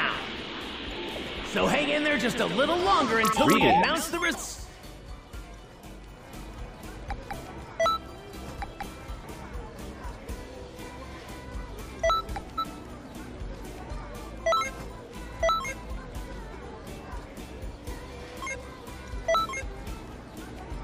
So hang in there just a little longer until we announce the results!